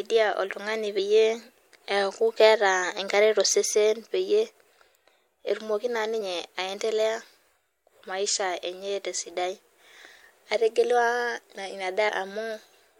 ,keisidai oltungani peyie eaku keeeta enkare to osesen, peyie atumoki naa ninye aentelea imaisha enye te sidai. Ategelua inadaa amuu